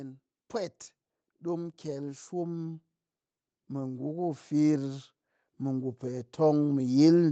pwet ɗi mu kyel shum mu nguku firr mɨ ngu petong mɨ yil ɗeni